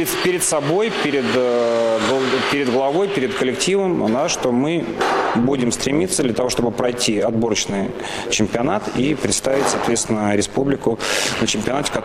перед собой, перед, э, перед главой, перед коллективом, да, что мы будем стремиться для того, чтобы пройти отборочный чемпионат и представить, соответственно, республику на чемпионате, который